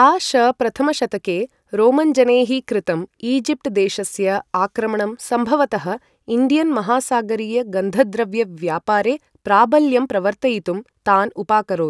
सा.श. प्रथम शतके रोमन् जनैः कृतम् ईजिप्ट् देशस्य आक्रमणं सम्भवतः इण्डियन् महासागरीय गन्धद्रव्य व्यापारे प्राबल्यं प्रवर्तयितुं तान् उपाकरोत्।